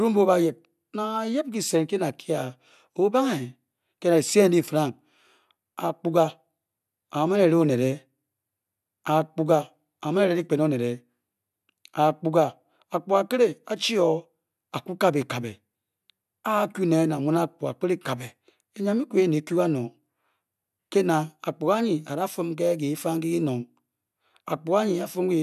nang a-yip kyise nkyi a-kye a obange ke na dyice eyen dii-farang akpuga aamen ere onet akpuga aaman ere dyikpen onet akpuga akpuga akiri a-chi o a-kiikabe ekabe a a-Kyu neen a-ku kabe enyam byiko eyen eekyi kanong ke na akpuga anyi ada fin ke kiifang nkyi kyinang Akpuga anyi a-dim ke